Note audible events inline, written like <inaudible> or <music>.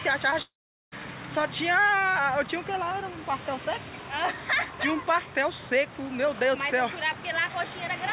se achava. só tinha. Eu tinha o que lá? Era um pastel seco? <laughs> tinha um pastel seco, meu Deus Mas do céu. Mas porque lá a coxinha era